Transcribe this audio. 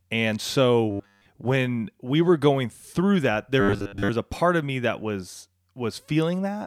And so when we were going through that, there was there was a part of me that was was feeling that,